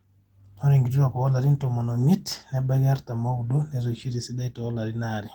ore nkituaak oolarin tomon oimiet nebaiki artam ooudo netoishote esidai toolarin aare